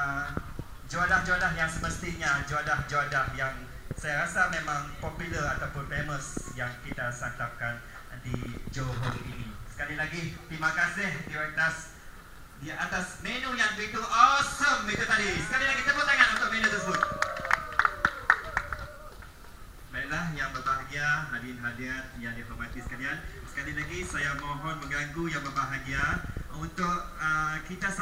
juadah-juadah yang semestinya juadah-juadah yang saya rasa memang popular ataupun famous yang kita santapkan di Johor ini. Sekali lagi terima kasih di atas di atas menu yang begitu hadirin hadirat yang dihormati sekalian. Sekali lagi saya mohon mengganggu yang berbahagia untuk uh, kita